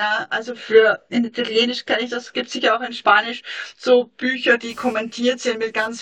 also für in Italienisch kann ich das, gibt es sicher auch in Spanisch, so Bücher, die kommentiert sind mit ganz